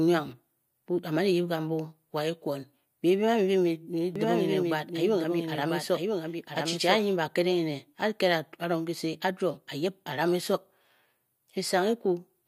bunwang a man eyib kambu wa ekwon, bebiem ambi mbi bi mu bidibing ene gbaad a man yip gambi a ram eso, achichie anyi nyi mbe ba kedeng ene a-ked arong kise a-juom a yip a ram eso, esang ekwu